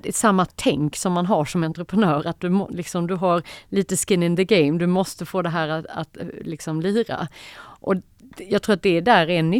är samma tänk som man har som entreprenör, att du, liksom, du har lite skin in the game, du måste få det här att, att eh, liksom lira. Och jag tror att det där är